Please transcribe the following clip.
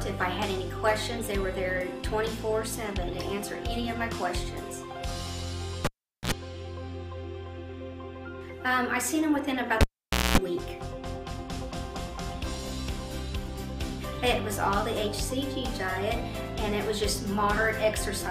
If I had any questions, they were there 24-7 to answer any of my questions. Um, I seen them within about week. It was all the HCG diet and it was just moderate exercise,